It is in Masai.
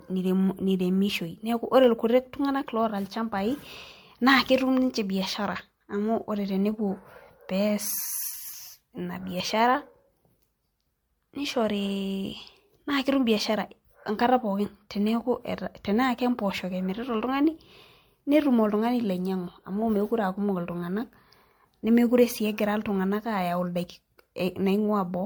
niremishoi ore ikutik tunganak oota ilchambai naa ketum niche iropiyiani, amu ore tenepuo pee ees ina biashara nemekire sii egira iltunganak natii iboo